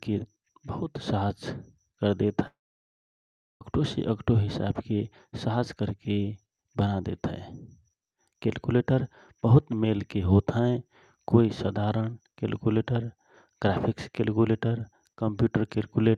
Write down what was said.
बहुत सहज करदेत अगठो से अगठो हिसाब के सहज करके बनादेत हए । क्याल्कुलेटर बहुत मेलके होत हए कोइ साधारण calculator, graphics calculator, computer calculator